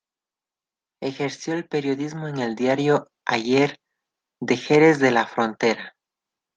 Ejerció el periodismo en el diario "Ayer" de Jerez de la Frontera.